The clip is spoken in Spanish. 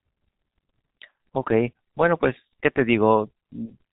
Ok. Bueno, pues, ¿qué te digo? Mm, Te